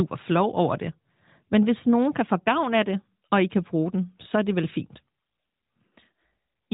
super flov over det. Men hvis nogen kan få gavn af det, og I kan bruge den, så er det vel fint.